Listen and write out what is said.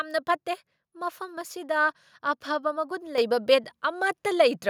ꯌꯥꯝꯅ ꯐꯠꯇꯦ꯫ ꯃꯐꯝ ꯑꯁꯤꯗ ꯑꯐꯕ ꯃꯒꯨꯟ ꯂꯩꯕ ꯕꯦꯠ ꯑꯃꯠꯇ ꯂꯩꯇ꯭ꯔꯕ꯭ꯔꯥ?